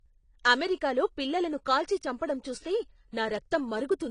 అమెరికాలో పిల్లలను కాల్చి చంపడం చూస్తే నా రక్తం మరుగుతుంది.